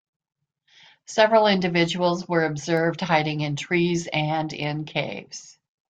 Several individuals were observed hiding in trees and in caves.